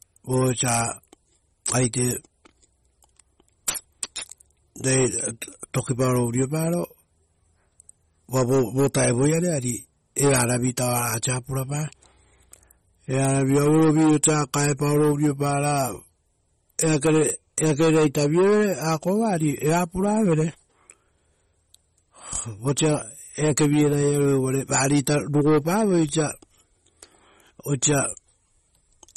uva osa aite ragai tokiparo urio paro, vovutao iare, ari evaravi aita ora osa purapa. Evaravi aue rovi osa kaepaoro urio para, eakere osa ragai tavievere akova, ari eva puravere, vosa eake vire ragai aue vere, uvare vaarita rugopavoi osa osa